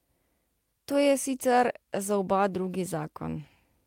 To je sicer za oba drugi zakon.